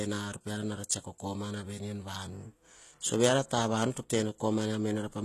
me toh teno nora pah